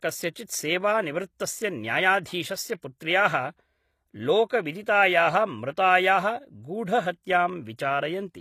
कस्यचित् सेवानिवृत्तस्य न्यायाधीशस्य पुत्र्याः लोकविदितायाः मृतायाः गूढहत्यां विचारयन्ति